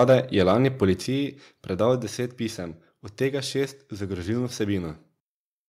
vlade je lani policiji predal deset pisem, od tega šest z grozilno vsebino.